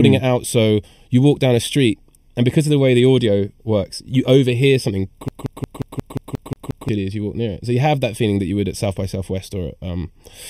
mm. it out so you walk down a street and because of the way the audio works, you overhear something gradually as you walk near it. So you have that feeling that you would at South by Southwest or um,